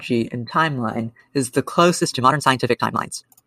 and timeline is the closest to modern scientific timelines.